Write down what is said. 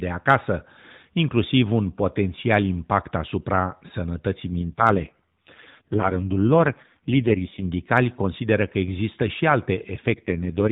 de acasă, inclusiv un potențial impact asupra sănătății mentale. La rândul lor, liderii sindicali consideră că există și alte efecte nedorite.